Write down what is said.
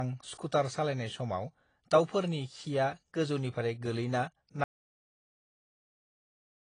आं स्कुटार सालायनाय समाव दाउफोरनि खिआ गोजौनिफ्राय गोलैना गोबाल'